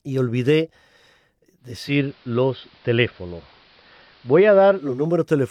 y olvidé decir los teléfonos. Voy a dar los números